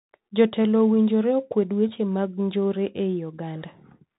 Jotelo owinjore okwed weche mag njore ei oganda.